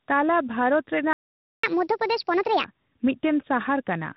ᱛᱟᱞᱟ ᱵᱷᱟᱨᱚᱛ ᱨᱮᱱᱟᱜ ᱢᱚᱫᱽᱫᱷᱭᱚ ᱯᱨᱚᱫᱮᱥ ᱯᱚᱱᱚᱛ ᱨᱮᱭᱟᱜ ᱢᱤᱫᱴᱟᱝ ᱥᱟᱦᱟᱨ ᱠᱟᱱᱟ